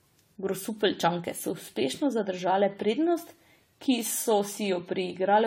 Grosupeljčanke so uspešno zadržale prednost, ki so si jo priigrale